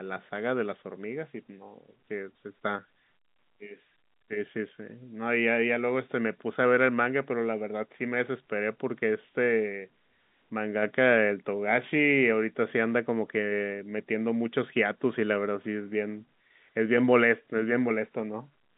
la saga de las hormigas y no, que está. es- Sí, sí, sí. No, y ya, ya luego este me puse a ver el manga, pero la verdad sí me desesperé porque este mangaka, el Togashi, ahorita sí anda como que metiendo muchos hiatus y la verdad sí es bien, es bien molesto, es bien molesto, ¿no?